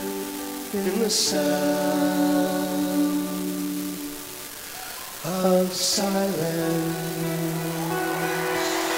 in the sound of silence.